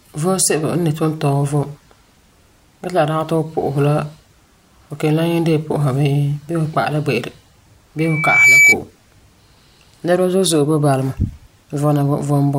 vom sebo n de tuntɔɔ vom ge ti la dagena ti fu pu'useri la, fu kini la Yindeon pu'usa bii fu kpa'ari la gbe'ere bee fu ka'asi la ko'om. Nɛreba zo'e zo'e boi bala mɛ vɔna vom vom